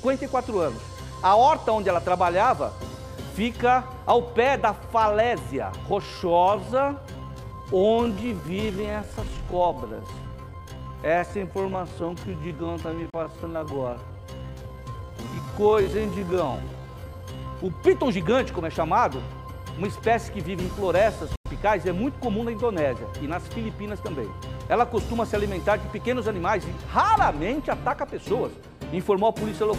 54 anos. A horta onde ela trabalhava fica ao pé da falésia rochosa onde vivem essas cobras. Essa é informação que o Digão está me passando agora. Que coisa, hein, Digão? O piton gigante, como é chamado, uma espécie que vive em florestas tropicais, é muito comum na Indonésia e nas Filipinas também. Ela costuma se alimentar de pequenos animais e raramente ataca pessoas, informou a polícia